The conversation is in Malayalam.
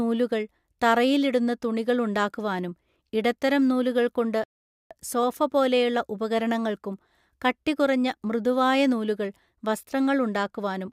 നൂലുകൾ, തറയിൽ ഇടുന്ന തുണികൾ ഉണ്ടാക്കുവാനും, ഇടത്തരം നൂലുകൾ കൊണ്ടു സോഫപോലെയുള്ള ഉപകരണങ്ങൾക്കും, കട്ടികുറഞ്ഞ മൃദു വായ നൂലുകൾ, വസ്ത്രങ്ങൾ ഉണ്ടാക്കുവാനും